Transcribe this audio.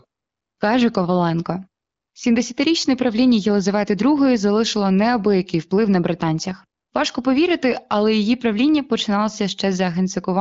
Каже Коваленко. 70-річне правління Єлизавети II залишило неабиякий вплив на британцях. Важко повірити, але її правління починалося ще за генсакування